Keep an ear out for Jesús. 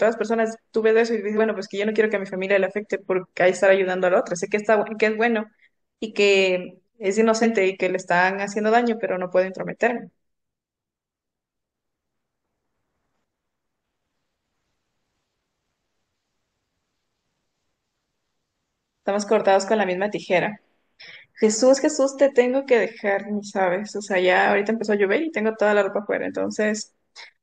todas las personas, tú ves eso y dices, bueno, pues que yo no quiero que a mi familia le afecte por ahí estar ayudando a la otra. Sé que está, bu- que es bueno y que es inocente y que le están haciendo daño, pero no puedo intrometerme. Estamos cortados con la misma tijera. Jesús, Jesús, te tengo que dejar, ni sabes. O sea, ya ahorita empezó a llover y tengo toda la ropa afuera, entonces